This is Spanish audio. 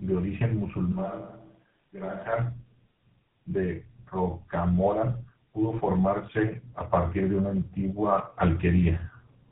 De origen musulmán, Granja de Rocamora pudo formarse a partir de una antigua alquería.